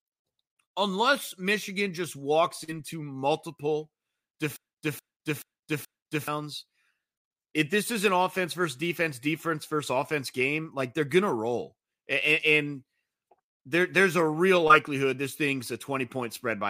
unless Michigan just walks into multiple defensive touchdowns, if this is an offense versus defense, defense versus offense game, like they're going to roll. And, and there, there's a real likelihood this thing's a 20 point spread by